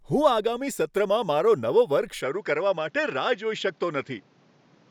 હું આગામી સત્રમાં મારો નવો વર્ગ શરૂ કરવા માટે રાહ જોઈ શકતો નથી!